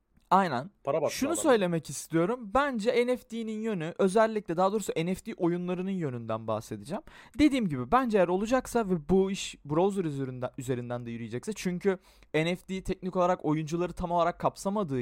Aynen. Para battı Şunu adam. söylemek istiyorum. Bence NFT'nin yönü özellikle daha doğrusu NFT oyunlarının yönünden bahsedeceğim. Dediğim gibi bence eğer olacaksa ve bu iş browser üzerinden, üzerinden de yürüyecekse çünkü NFT teknik olarak oyuncuları tam olarak kapsamadığı